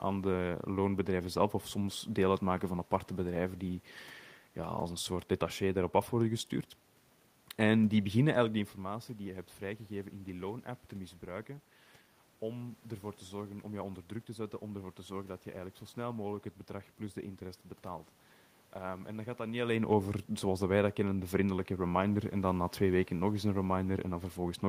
aan de loonbedrijven zelf, of soms deel uitmaken van aparte bedrijven die ja, als een soort detaché daarop af worden gestuurd. En die beginnen eigenlijk de informatie die je hebt vrijgegeven in die loonapp te misbruiken om ervoor te zorgen, om je onder druk te zetten, om ervoor te zorgen dat je eigenlijk zo snel mogelijk het bedrag plus de interest betaalt. Ehm, en dan gaat dat niet alleen over, zoals wij dat kennen, de vriendelijke reminder. En dan na twee weken nog eens een reminder. En dan vervolgens nog